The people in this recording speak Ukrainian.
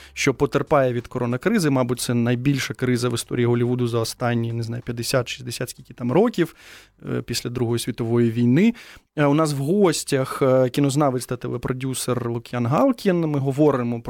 що потерпає від коронакризи. Мабуть, це найбільша криза в історії Голівуду за останні не знаю, 50-60 скільки там років е, після Другої світової війни. Е, у нас в гостях е, кінознавець та телепродюсер Лук'ян Галкін. Ми говоримо